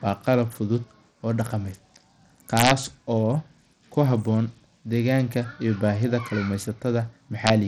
waa qalab fudud oo dhaqamed kaas oo kuhaboon deegganka iyo bahida kalluumeysatada maxaliga